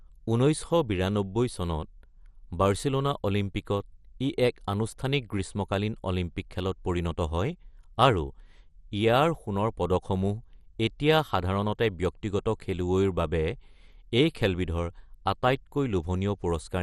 ১৯৯২ চনত বাৰ্চিলোনা অলিম্পিকত ই এক আনুষ্ঠানিক গ্ৰীষ্মকালীন অলিম্পিক খেলত পৰিণত হয় আৰু ইয়াৰ সোণৰ পদকসমূহ এতিয়া সাধাৰণতে ব্যক্তিগত খেলুৱৈৰ বাবে এই খেলবিধৰ আটাইতকৈ লোভনীয় পুৰস্কাৰ